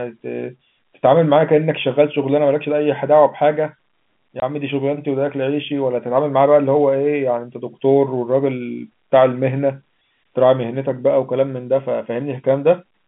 ت- تتعامل معاه كانك شغال شغلانه مالكش اي دعوه بحاجه يا عم دي شغلانتي وده اكل عيشي ولا تتعامل معاه بقى اللي هو ايه يعني انت دكتور والراجل بتاع المهنه تراعي مهنتك بقى وكلام من ده ففهمني الكلام ده